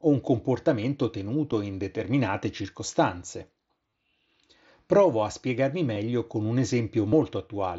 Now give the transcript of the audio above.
o un comportamento tenuto in determinate circostanze. Provo a spiegarmi meglio con un esempio molto attuale